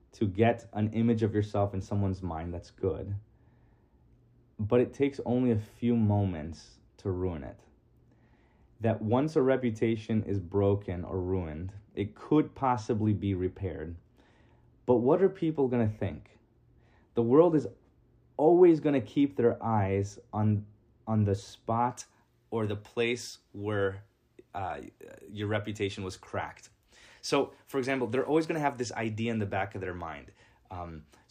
to get an image of yourself in someone's mind that's good. But it takes only a few moments to ruin it. That once a reputation is broken or ruined, it could possibly be repaired. But what are people going to think? The world is always going to keep their eyes on on the spot or the place where uh, your reputation was cracked. So, for example, they're always going to have this idea in the back of their mind. Um,